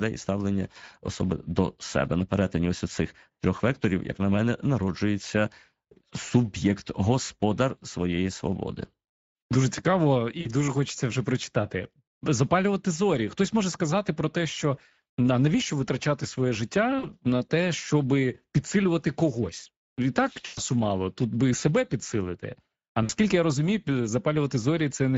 людей і ставлення особи до себе. На перетині ось цих трьох векторів, як на мене, народжується суб'єкт, господар своєї свободи. Дуже цікаво і дуже хочеться вже прочитати. Запалювати зорі. Хтось може сказати про те, що на навіщо витрачати своє життя на те, щоб підсилювати когось? І так часу мало, тут би себе підсилити. А наскільки я розумію, запалювати зорі це